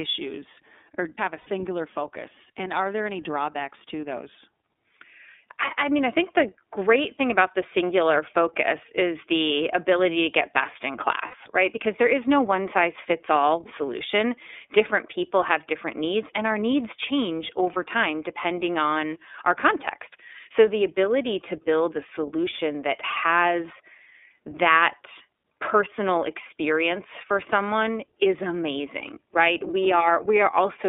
issues or have a singular focus? And are there any drawbacks to those? I, mean, I think the great thing about the singular focus is the ability to get best in class, right? Because there is no one size fits all solution. Different people have different needs, and our needs change over time depending on our context. So the ability to build a solution that has that personal experience for someone is amazing, right? Mm-hmm. We are we are also